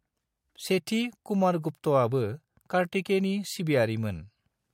सेथि कुमारगुप्तआबो कार्तिकेयनि सिबियारि मोन।